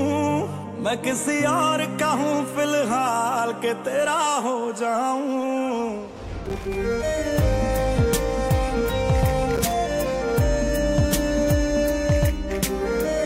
मैं किसी और कहूँ फिलहाल के तेरा हो जाऊ